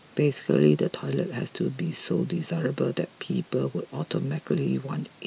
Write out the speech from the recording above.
basically the toilet has to be so desirable that people would automatically want